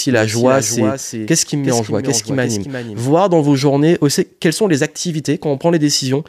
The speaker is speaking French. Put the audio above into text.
mais aussi la joie, c'est qu'est-ce qui me met en joie, qu'est-ce qui m'anime. Voir dans vos journées aussi, quelles sont les activités, quand on prend les décisions,